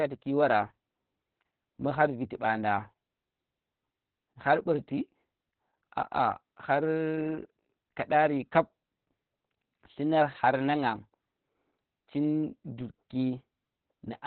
wara mbu har viti ɓa nda har ɓurti aa har kaɗari kab llunar har nangan chin dukki nu